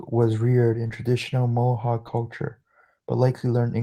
was reared in traditional Mohawk culture, but likely learned